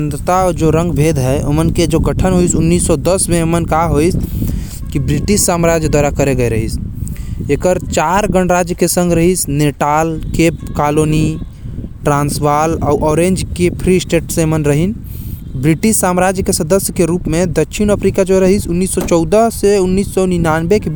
स्वन्त्रता अउ रंग भेद के खत्म उन्नीस सौ दस म ब्रिटेन से होइस। एमन के चार गणराज्य के संग रहिस - नेटाल, केप कॉलोनी, ट्रांसवाल अउ ऑरेंज फ्रीस्टेट से एमन रहिन। दक्षिण अफ्रीका हर ब्रिटेन के वजह से